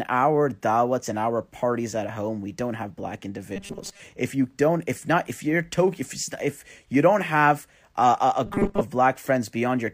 our dawats and our parties at home we don't have black individuals, if you don't, if not, if you're to, if if you don't have a group of black friends beyond your